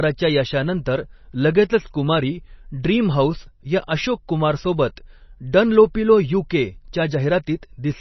बावराच्या यशानंतर लगेचच कुमारी, ड्रीम हाऊस या अशोक कुमार सोबत डनलोपिलो यू.के.च्या जाहिरातीत